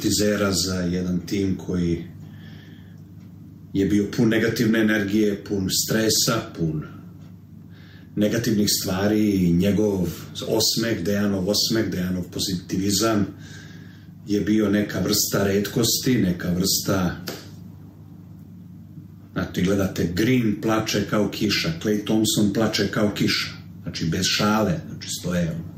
amortizera za jedan tim koji je bio pun negativne energije, pun stresa, pun negativnih stvari, i njegov osmeh, Dejanov osmeh, Dejanov pozitivizam je bio neka vrsta redkosti, neka vrsta... Znači, gledate, Green plače kao kiša, Clay Thompson plače kao kiša. Znači, bez šale, znači, stoje, ono,